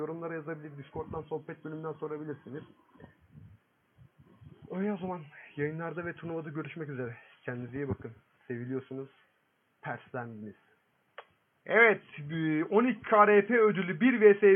yorumlara yazabilir, Discord'dan sohbet bölümünden sorabilirsiniz. Öyle o zaman yayınlarda ve turnuvada görüşmek üzere. Kendinize iyi bakın. Seviliyorsunuz. Perslendiniz. Evet 12 KRP ödülü 1 vs